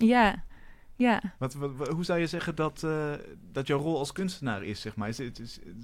Ja, ja. Wat, hoe zou je zeggen dat, eh, dat jouw rol als kunstenaar is, zeg maar? Is, is,